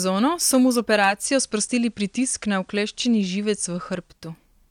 sezono so mu z operacijo sprostili pritisk na ukleščeni živec v hrbtu.